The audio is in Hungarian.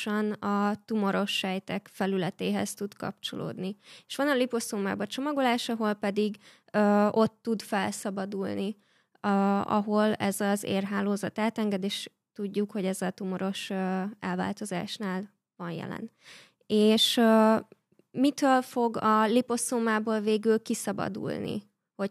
a tumoros sejtek felületéhez tud kapcsolódni. És van a liposzómába csomagolás, ahol pedig ott tud felszabadulni, ahol ez az érhálózat átenged, és tudjuk, hogy ez a tumoros elváltozásnál van jelen. És mitől fog a liposzómából végül kiszabadulni, hogyha